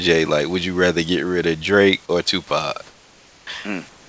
Jay. Like, would you rather get rid of Drake or Tupac? Mm.